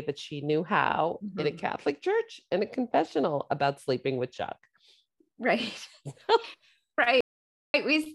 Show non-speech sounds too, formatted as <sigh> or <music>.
that she knew how mm-hmm. in a mm-hmm. Catholic church and a confessional about sleeping with Chuck. Right. <laughs> <laughs> right. Right. We